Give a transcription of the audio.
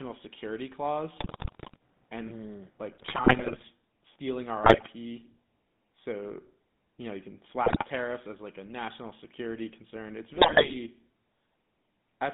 security clause and mm. like China's stealing our IP. So, you know, you can slap tariffs as like a national security concern. It's very that